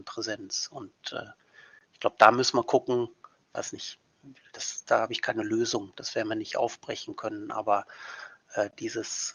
Präsenz. Und äh, ich glaube, da müssen wir gucken, weiß nicht, das, da habe ich keine Lösung, das werden wir nicht aufbrechen können, aber äh, dieses